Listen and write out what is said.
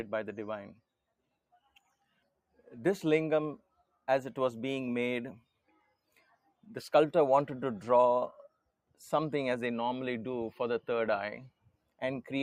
by the divine. This lingam, as it was being made, the sculptor wanted to draw something as they normally do for the third eye and create